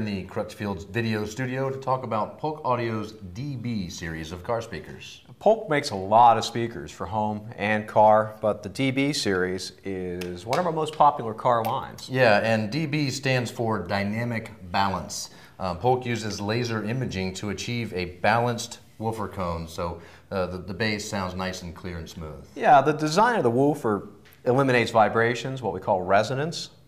the Crutchfield video studio to talk about Polk Audio's DB series of car speakers. Polk makes a lot of speakers for home and car, but the DB series is one of our most popular car lines. Yeah, and DB stands for Dynamic Balance. Uh, Polk uses laser imaging to achieve a balanced woofer cone, so uh, the, the bass sounds nice and clear and smooth. Yeah, the design of the woofer eliminates vibrations, what we call resonance,